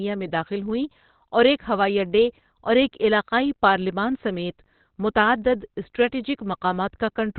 میں داخل ہوئیں اور ایک ہوائی اڈے اور ایک علاقائی پارلیمان سمیت متعدد اسٹریٹجک مقامات کا کنٹرول